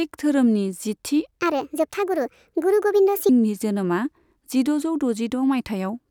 सिख धोरोमनि जिथि आरो जोबथा गुरु, गुरु गोबिन्द सिंहनि जोनोमा जिद'जौ दजिद' मायथाइयाव